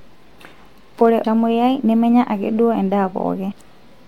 ore oltamuoyiai nemenya ake duo endaa poki